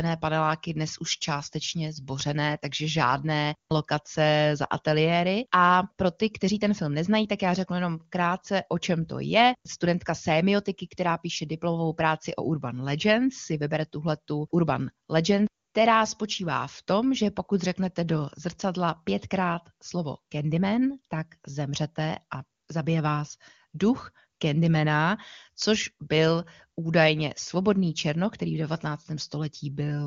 paneláky dnes už částečně zbořené, takže žádné lokace za ateliéry. A pro ty, kteří ten film neznají, tak já řeknu jenom krátce, o čem to je. Studentka semiotiky, která píše diplomovou práci o Urban Legends, si vybere tuhletu Urban legends která spočívá v tom, že pokud řeknete do zrcadla pětkrát slovo Candyman, tak zemřete a zabije vás duch Candymana, což byl údajně svobodný černo, který v 19. století byl